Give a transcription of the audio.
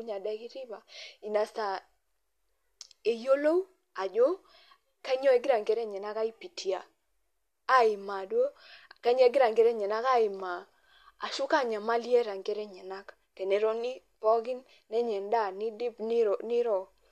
ade teipa naa ina saa eyolou ajo kanyo egira nkera enyenak a ipitia aimaa duo, kanyoo egira nkera enyenak aimaa ashu kaa nyamali eeta nkera enyetak tenetoni pookin nenya endaa, nidip